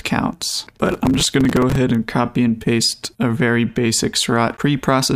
counts. But I'm just gonna go ahead and copy and paste a very basic Seurat pre-processing.